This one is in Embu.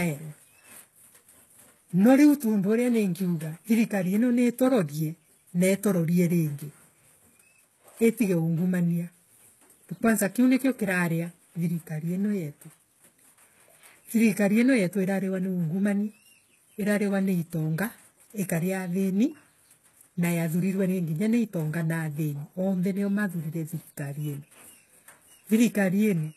marerwa. No riu tundu uria nini uaa. thiorikari iino ni itorerie na iturorie ringi. Itige ungumania. Kiu nikio kiraria thirikari ino yetu thirikari ino yetu irariwa ni ungumania irariwa ni itonga ni athini na yathurirwe nginya ni itonga na ithiini. Othe nio mathurire thirikari ino. Thirikari ino